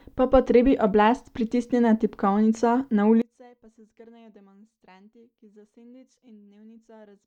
Po potrebi oblast pritisne na tipkovnico, na ulice pa se zgrnejo demonstranti, ki za sendvič in dnevnico